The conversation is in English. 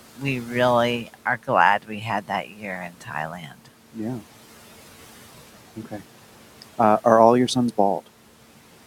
we really are glad we had that year in Thailand. Yeah. Okay. Uh, are all your sons bald?